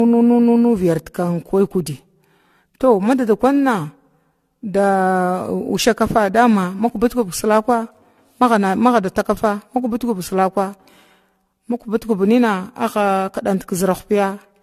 nuwa nuwa ushakafa dama to magatakafa makubt kub shaka maga da takafa makubut kub shaka makubut kubnina magatakafa makubut kub shaka ma kubut kub nina kaf